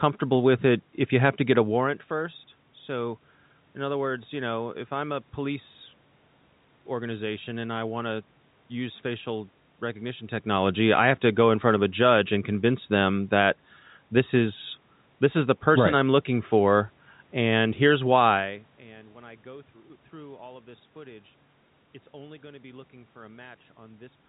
comfortable with it if you have to get a warrant first. So in other words, you know, if I'm a police organization and I want to use facial recognition technology, I have to go in front of a judge and convince them that this is this is the person right. I'm looking for and here's why and when I go through through all of this footage it's only going to be looking for a match on this